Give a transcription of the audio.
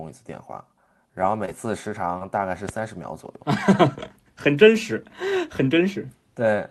一次电话，然后每次时长大概是三十秒左右，很真实，很真实。对，